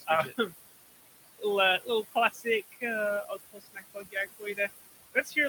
um, Little, uh, little classic uh, Ozpol snack pod gag for you there. Let's hear a